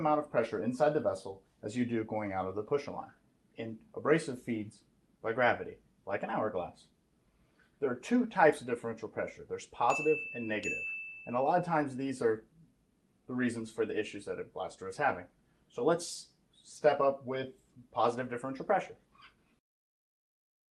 amount of pressure inside the vessel as you do going out of the pusher line. In abrasive feeds by gravity, like an hourglass. There are two types of differential pressure. There's positive and negative. And a lot of times these are the reasons for the issues that a blaster is having. So let's step up with positive differential pressure.